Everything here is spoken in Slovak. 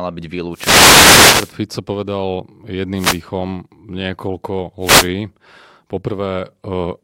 mala byť vylúčená? Robert Fico povedal jedným dýchom niekoľko lží. Poprvé, e,